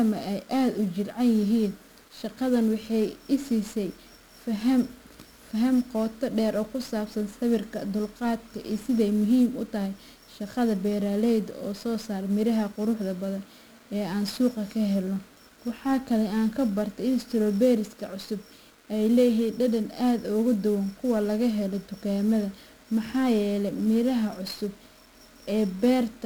ay aad u jilicsan yihiin. Shaqadan waxay ii siisay faham qoto dheer oo ku saabsan sabirka, dulqaadka, iyo sida ay muhiim u tahay shaqada beeraleyda oo soo saara miraha quruxda badan ee aan suuqa ka helno. Waxa kale oo aan baranay in strawberries cusub ay leeyihiin dhadhan aad uga duwan kuwa laga helo dukaamada, maxaa yeelay miraha cusub ee beerta